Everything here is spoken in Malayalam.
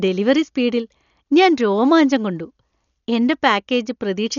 ഡെലിവറി സ്പീഡിൽ ഞാൻ രോമാഞ്ചം കൊണ്ടു. എന്‍റെ പാക്കേജ്